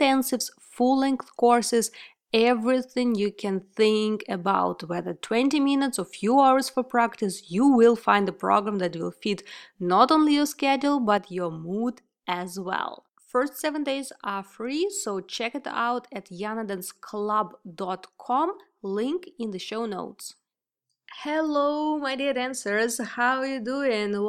intensives, full-length courses, everything you can think about, whether 20 minutes or few hours for practice, you will find a program that will fit not only your schedule but your mood as well. First seven days are free, so check it out at yanadanceClub.com, link in the show notes. Hello, my dear dancers. How are you doing?